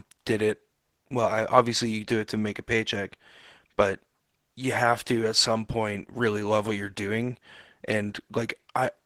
did it. Well, I, obviously you do it to make a paycheck, but you have to at some point really love what you're doing and like i